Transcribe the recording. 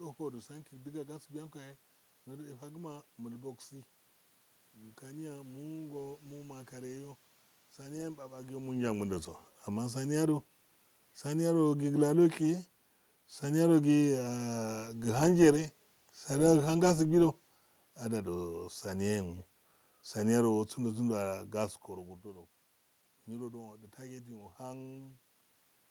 go ho gisirnke go dige gaskuiyan ko yahe ndodo fagima bol bogisi kaniya mu yo saniyan babayomun gundose amma sani ya do sanido giladosheye gihanger e saniyo saniyaro sindo-sindo gaskoro gudo giro don odu tage di rogudo ohannasko rogudo